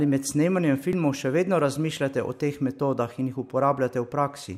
med snemanjem filmov še vedno razmišljate o teh metodah in jih uporabljate v praksi?